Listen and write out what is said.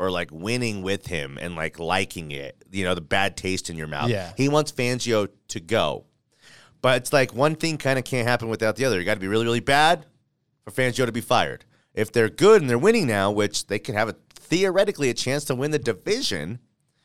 or like winning with him and like liking it, you know, the bad taste in your mouth. Yeah. He wants Fangio to go. But it's like one thing kind of can't happen without the other. You got to be really, really bad for Fangio to be fired. If they're good and they're winning now, which they could have a theoretically a chance to win the division,